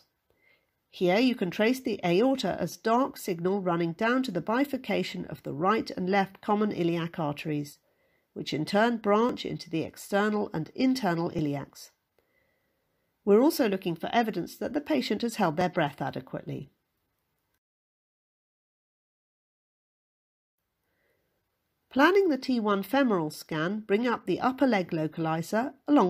Here you can trace the aorta as dark signal running down to the bifurcation of the right and left common iliac arteries, which in turn branch into the external and internal iliacs. We're also looking for evidence that the patient has held their breath adequately. Planning the T1 femoral scan, bring up the upper leg localizer along